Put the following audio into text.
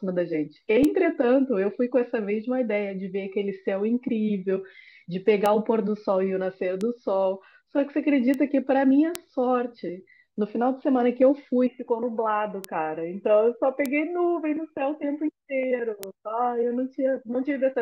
da gente. Entretanto, eu fui com essa mesma ideia de ver aquele céu incrível, de pegar o pôr do sol e o nascer do sol. Só que você acredita que, para minha sorte, no final de semana que eu fui, ficou nublado, cara. Então eu só peguei nuvem no céu o tempo inteiro. Ah, eu não tinha, não tive essa